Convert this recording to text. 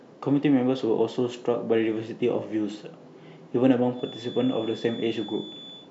committee members were also struck by the diversity of views even among participants of the same age group